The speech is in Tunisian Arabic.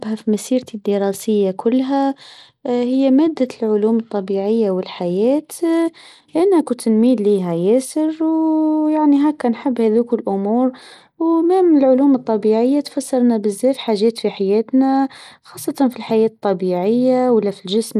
في مسيرتي الدراسيه كلها هي مادة العلوم الطبيعيه والحياة لانها كنت نميل لها ياسر ويعني هكا نحب هذوك الأمور ومن العلوم الطبيعيه تفسرنا بزاف حاجات في حياتنا خاصه في الحياه الطبيعيه ولا في الجسم